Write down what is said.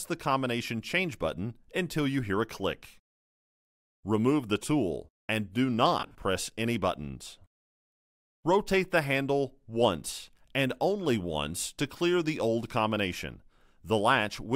the combination change button until you hear a click. Remove the tool and do not press any buttons. Rotate the handle once and only once to clear the old combination the latch will